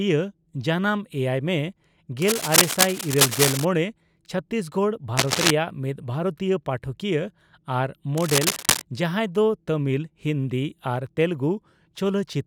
(ᱡᱟᱱᱟᱢ ᱮᱭᱟᱭ ᱢᱮ ᱜᱮᱞᱟᱨᱮᱥᱟᱭ ᱤᱨᱟᱹᱞ ᱜᱮᱞ ᱢᱚᱲᱮ ᱪᱷᱚᱛᱛᱤᱥᱜᱚᱲ, ᱵᱷᱟᱨᱚᱛ ᱨᱮᱭᱟᱜ) ᱢᱤᱫ ᱵᱷᱟᱨᱚᱛᱤᱭᱚ ᱯᱟᱴᱷᱚᱠᱤᱭᱟᱹ ᱟᱨ ᱢᱚᱰᱮᱞ, ᱡᱟᱸᱦᱟᱭ ᱫᱚ ᱛᱟᱢᱤᱞ, ᱦᱤᱱᱫᱤ ᱟᱨ ᱛᱮᱞᱜᱩ ᱪᱚᱞᱚᱛᱪᱤᱛᱟᱹᱨ